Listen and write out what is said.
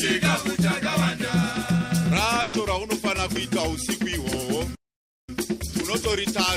racho raunofanira kuita usiku ihwohwo unotoritadza